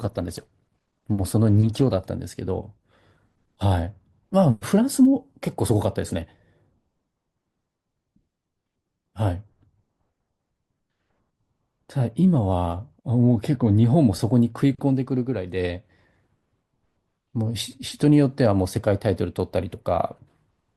かったんですよ。もうその2強だったんですけど、はい。まあ、フランスも結構すごかったですね。はい。ただ今は、もう結構日本もそこに食い込んでくるぐらいで、もうひ人によってはもう世界タイトル取ったりとかっ